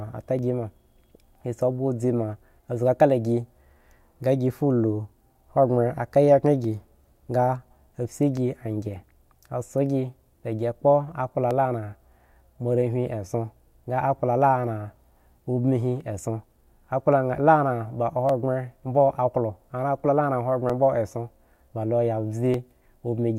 ta gi ma nga si ooghghaban zga ka la gi nga gi fulu hogbren ka gikhrengi nga mbzigi angyen a zho gi da gi kpo akpla la ranmoarehwn esson nga kpla la ran ubin he esson akpla mha la ran ba hogbren mbo klo akpla la ran hogbren mbo esson ba lo ya mbzi ubin